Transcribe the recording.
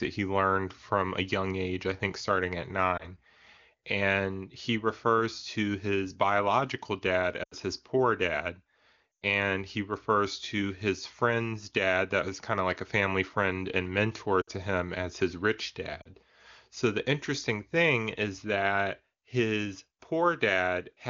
that he learned from a young age, I think starting at nine. And he refers to his biological dad as his poor dad and he refers to his friend's dad that was kind of like a family friend and mentor to him as his rich dad. So the interesting thing is that his poor dad